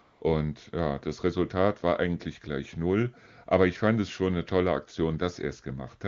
Und ja, das Resultat war eigentlich gleich null, aber ich fand es schon eine tolle Aktion, dass er es gemacht